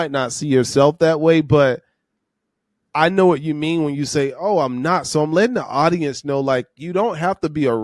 not see yourself that way, but I know what you mean when you say, "Oh, I'm not." So I'm letting the audience know, like, you don't have to be a